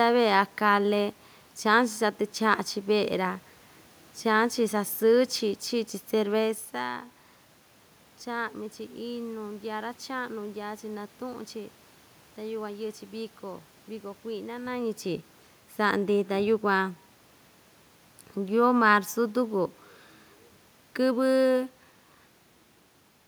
ve'e akale cha'an‑chi chatɨcha'a‑chi ve'e‑ra cha'an‑chi sa'a sɨɨ‑chi chi'i‑chi cerveza cha'mi‑chi inu ndya ra‑cha'nu ndya‑chi natu'un‑chi ta yukuan yɨ'ɨ‑chi viko viko kui'na nañichi sa'a‑ndi ta yukuan yoo marzu tuku kɨvɨ